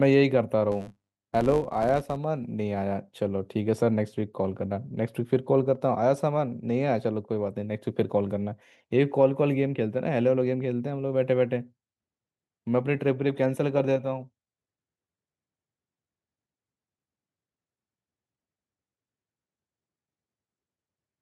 मैं यही करता रहूँ हेलो आया सामान नहीं आया चलो ठीक है सर नेक्स्ट वीक कॉल करना नेक्स्ट वीक फिर कॉल करता हूँ आया सामान नहीं आया चलो कोई बात नहीं नेक्स्ट वीक फिर कॉल करना ये कॉल कॉल गेम खेलते हैं ना हेलो हेलो गेम खेलते हैं हम लोग बैठे बैठे मैं अपनी ट्रिप ट्रिप कैंसिल कर देता हूँ